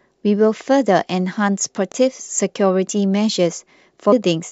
we will further enhance protective security measures for buildings